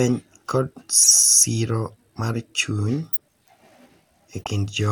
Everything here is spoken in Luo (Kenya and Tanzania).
kod siro mar chuny e kind